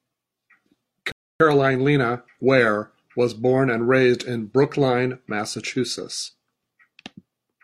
Caroline "Lina" Ware was born and raised in Brookline, Massachusetts.